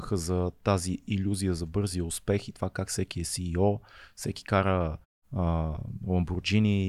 за тази иллюзия за бързия успех и това как всеки е CEO, всеки кара Ламборджини,